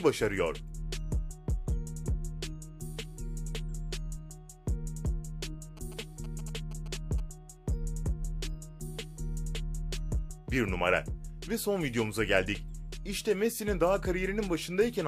başarıyor. bir numara. Ve son videomuza geldik. İşte Messi'nin daha kariyerinin başındayken